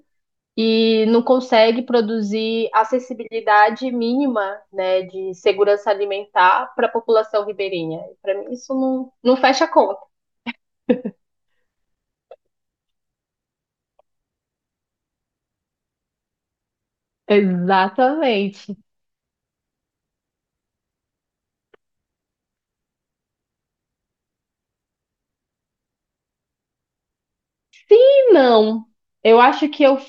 e não consegue produzir acessibilidade mínima, né, de segurança alimentar para a população ribeirinha. Para mim isso não, não fecha conta. Exatamente. Não, eu acho que eu, f-